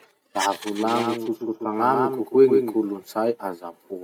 Mba volagno tsotsotra gn'amiko hoe gny kolotsay a japon